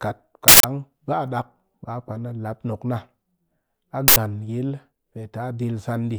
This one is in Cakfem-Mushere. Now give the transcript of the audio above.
kat dang ba dak ba pan a lap nok na. a gan yil pee ta del san